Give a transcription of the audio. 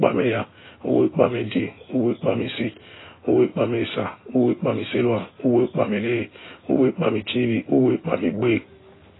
ukpami era, uwe ukpami edie, uwe ukpami ise, uwe ukpami esa, uwe ukpami iserua, uwe ukpami eve, uwe ukpami ichiri, uwe ukpami igbe,